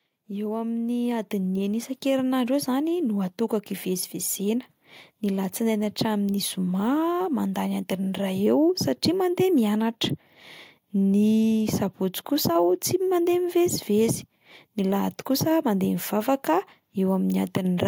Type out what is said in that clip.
Eo amin'ny adiny enina isan-kerinandro eo izany no atokako ivezivezena, ny alatsinainy hatramin'ny zoma mandany adiny iray eo satria mandeha mianatra, ny sabotsy kosa aho tsy mandeha mivezivezy, ny lahady kosa mandeha mivavaka eo amin'ny adiny iray